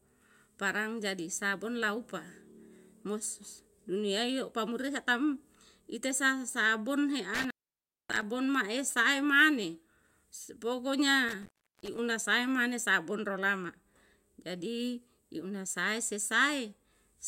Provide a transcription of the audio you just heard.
parang jadi sabun laupa mo ni ei pamuri sa taa'm ite sa sabun he ana sabun ma'e sae mane pokonya una sae mane sabun ro lama jadi i una sae se sae